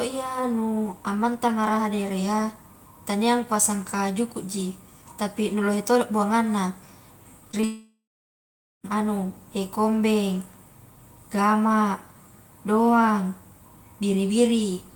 iya nu amantanga raha di erea tania ngkua sangka juku ji, tapi nu lohe todo buanganna, rie anu kombeng, gama, doang, biri-biri,